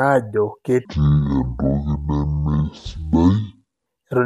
ajo ketii entoki nemesidai eton